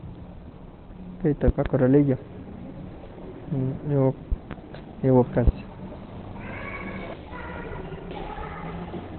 itoka koralillo. Iwa casi,